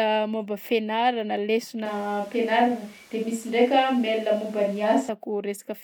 momba fianarana, lesona am-pianarana de misy ndraika maila momba ny asako, resaka